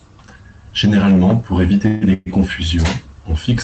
Généralement, pour éviter les confusions, on fixe